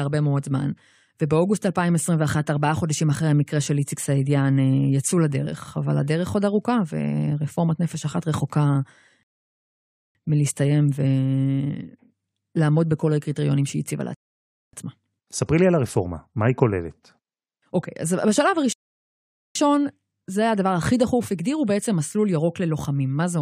הרבה מאוד זמן. ובאוגוסט 2021, ארבעה חודשים אחרי המקרה של איציק סעידיאן, אה, יצאו לדרך. אבל הדרך עוד ארוכה, ורפורמת נפש אחת רחוקה מלהסתיים ולעמוד בכל הקריטריונים שהיא הציבה לעצמה. ספרי לי על הרפורמה, מה היא כוללת? אוקיי, okay, אז בשלב הראשון, זה הדבר הכי דחוף, הגדירו בעצם מסלול ירוק ללוחמים. מה זה